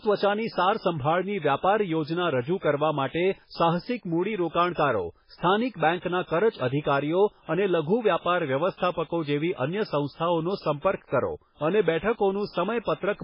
ત્વચાની સારસંભાળની વ્યાપાર યોજના રજૂ કરવા માટે સાહસિક મૂડીરોકાણકારો, સ્થાનિક બેંકના કરજ અધિકારીઓ અને લઘુ વ્યાપાર વ્યવસ્થાપકો જેવી અન્ય સંસ્થાઓનો સંપર્ક કરો અને બેઠકોનું સમયપત્રક